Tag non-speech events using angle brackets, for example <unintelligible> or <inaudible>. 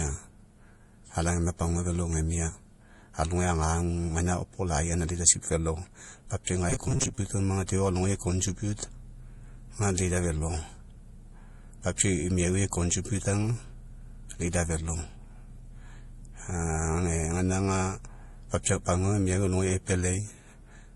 Ala ogeoma pagua velo ogemia. Alogai agu, gaina opolai, gaina <unintelligible> velo. Papiau ga e <unintelligible> oma, deo alogai e <unintelligible> ga <unintelligible> velo. Papiau ei mauai e <unintelligible> aga <unintelligible> velo. <hesitation> gaina ga, papiau pagua aga miau alogai, epealai.